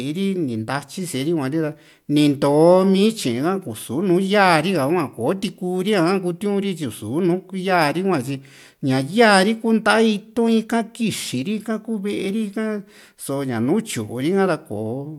ri ni ntatyi sée ri ra ni ntoo mii tye´e ha ni sunu yaa ri kahua kò´o tikuria kutiuri tyi ni su´nu yaari hua ñaa yaari kuu nta´a itu´n ika kixi ri ika kuuve´e ri ika soo ña nùù tyori ha´ra kò´o